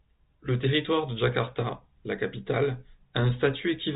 Le territoire de Jakarta, la capitale, a un statut équivalent